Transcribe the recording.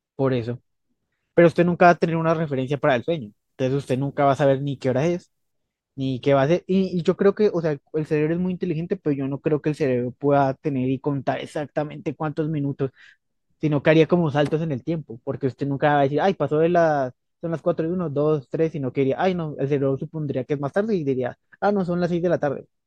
por eso. Pero usted nunca va a tener una referencia para el sueño. Entonces usted nunca va a saber ni qué hora es, ni qué va a hacer. Y, y yo creo que, o sea, el cerebro es muy inteligente, pero yo no creo que el cerebro pueda tener y contar exactamente cuántos minutos, sino que haría como saltos en el tiempo, porque usted nunca va a decir, ay, pasó de las, son las 4 y uno 2 3 sino que diría, ay, no, el cerebro supondría que es más tarde y diría, ah, no, son las 6 de la tarde.